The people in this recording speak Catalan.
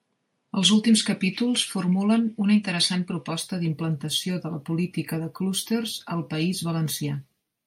Els últims capítols formulen una interessant proposta d'implantació de la política de clústers al País Valencià.